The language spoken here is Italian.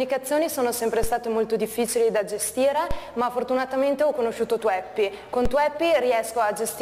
comunicazioni sono sempre state molto difficili da gestire, ma fortunatamente ho conosciuto Tueppi. Con Tueppi riesco a